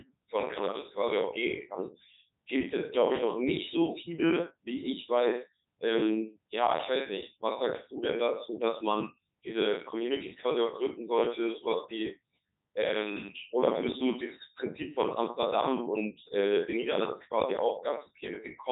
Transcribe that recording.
von Cannabis quasi auch gehen kann. Gibt es jetzt, glaube ich, noch nicht so viele, wie ich weiß. Ähm, ja, ich weiß nicht. Was sagst du denn dazu, dass man diese Communities quasi auch gründen sollte, sowas wie ähm, oder findest du dieses Prinzip von Amsterdam und äh, den Niederlanden quasi auch ganz okay mit den